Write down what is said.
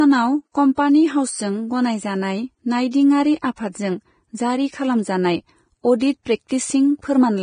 company हाउसजों गनायजानाय नायदिंआरि आफादजों जारि खालामजानाय अडिट प्रेक्टिसिं फोरमानलाइ